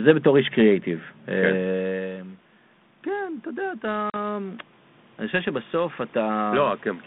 וזה בתור איש קריאייטיב. כן. אמ, כן אתה יודע, אתה... אני חושב שבסוף אתה... לא,